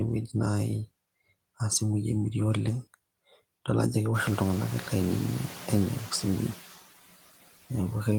enewueji naaji naa isimui emiri oleng idol ajo kewosh iltung'anak ilainini ainyiang'u isimui neeku